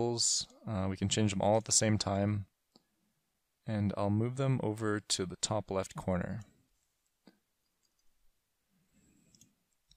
labels, uh, we can change them all at the same time, and I'll move them over to the top left corner.